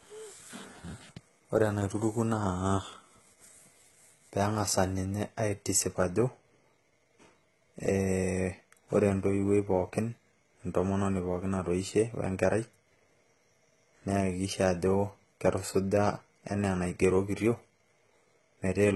ore enaituruku naa peeng'asa ninye aitisip ajo ee ore entoiwuoi pookin entomononi pooki natoishe wenkerai neyakikisha ajo ketusuja enaa enaigerokitio metaa